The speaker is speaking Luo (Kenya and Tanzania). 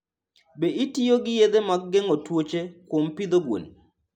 Be itiyo gi yedhe ma geng'o tuoche kuom pidho gwen?